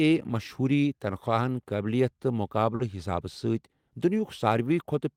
A مَشہوٗری، تنخواہَن، قٲبِلیت تہٕ مقابلہٕ حسابہٕ سۭتۍ دنیاہُک ساروِی کھوتہٕ